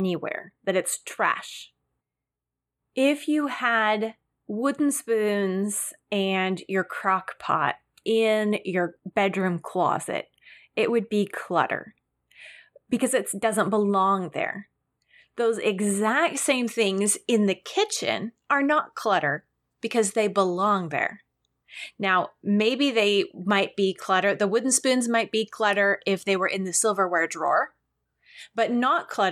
anywhere, that it's trash. If you had wooden spoons and your crock pot in your bedroom closet, it would be clutter because it doesn't belong there. Those exact same things in the kitchen are not clutter because they belong there. Now, maybe they might be clutter. The wooden spoons might be clutter if they were in the silverware drawer but not